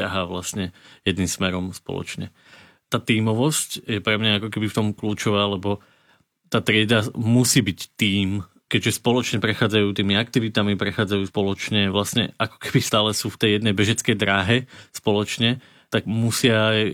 ťahá vlastne jedným smerom spoločne. Tá tímovosť je pre mňa ako keby v tom kľúčová, lebo tá trieda musí byť tým keďže spoločne prechádzajú tými aktivitami, prechádzajú spoločne, vlastne ako keby stále sú v tej jednej bežeckej dráhe spoločne, tak musia